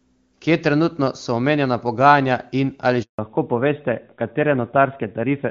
Kje trenutno so omenjena pogajanja in ali lahko poveste, katere notarske tarife